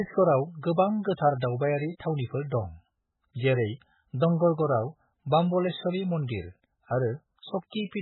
छत्तीसगढ़आव गोबां गोथार दावबायारि थावनिफोर दं, जेरै डंगरगढ़आव बम्बलेश्वरी मन्दिर आरो शक्ति